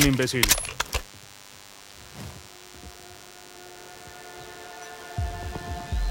imbécil.